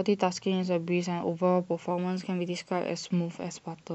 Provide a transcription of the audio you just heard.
multitasking is A breeze and overall performance can be described as smooth as butter